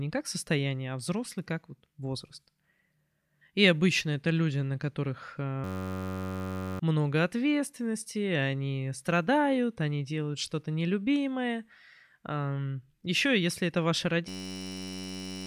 не как состояние, а взрослый как вот возраст. И обычно это люди, на которых э, много ответственности, они страдают, они делают что-то нелюбимое. Еще, если это ваши родители, могут